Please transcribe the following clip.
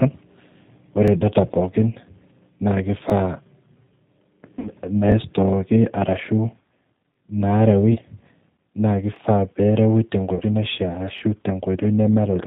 ore data pookin na kifaa naishooki ashu narewi na kifaa nerewi tenkoitoi naishaa ashu tenkoitoi nemeeta